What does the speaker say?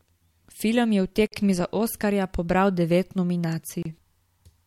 Film je v tekmi za oskarja pobral devet nominacij.